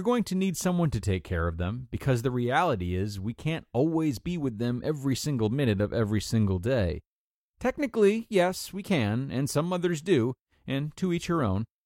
going to need someone to take care of them because the reality is we can't always be with them every single minute of every single day. Technically, yes, we can, and some mothers do, and to each her own.